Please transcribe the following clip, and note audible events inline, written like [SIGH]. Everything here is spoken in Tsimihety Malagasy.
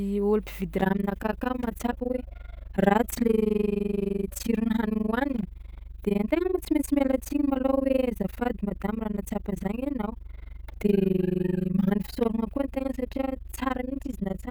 ôlo mpividy raha aminakahy aka mahatsapa hoe ratsy le tsiron'ny hanigny hohaniny de an-tegna moa tsy maintsy miala tsiny malôha hoe: azafady madama raha nahatsapa zagny anao, de [NOISE] magnano fisaoragna koa an-tegna satria tsara mihitsy izy nahatsapa